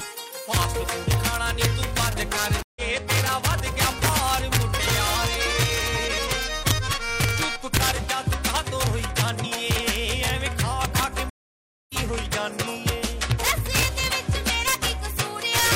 fast food ਨੇ ਤੂੰ ਬੰਦ ਕਰ ਦੇ ਤੇਰਾ ਵੱਧ ਗਿਆ ਭਾਰ ਮੁੰਡਿਆ ਓਏ ਕਰ ਜਦ ਕਾਦੋਂ ਹੋਈ ਜਾਨੀ ਐਵੇਂ ਖਾ ਖਾ ਕੇ ਮੋਟੀ ਹੋਈ ਜਾਨੀ